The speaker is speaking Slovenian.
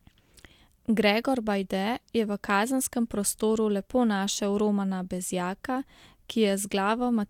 Gregor Bajde je v kazenskem prostoru lepo našel Romana Bezjaka, ki je z glavo